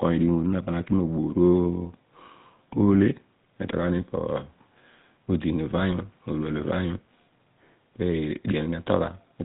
odighimu zina. pana ki moghi obu oru odiin uvanyu no odual uvanyu piwa eedi netolgha